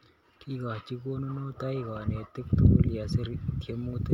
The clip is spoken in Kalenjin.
Kikochi konunetoik kanetik tukul yesir tyemutik